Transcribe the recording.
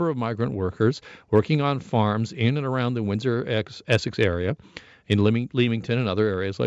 of migrant workers working on farms in and around the Windsor Essex area in Leamington and other areas